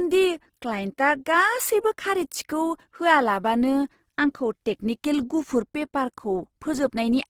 क्लायेन्टआ गासैबो खारिथिखौ होआलाबानो आंखौ टेकनिकेल गुफुर पेपारखौ फोजोबनायनि